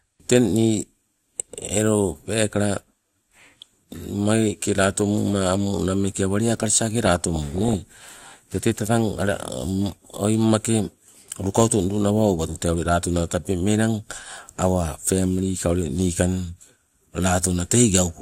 Teng nii elo peekala ummai ke latomuma amungna meeke awa lea kalesake latomu nee, teteka tang oi ummmai ke lukautondunang awa owatu latona tabeng melang, awa family ka ule niikang latona tei gauko,